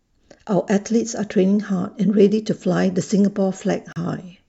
our athletes are training hard and ready to fly the Singapore flag high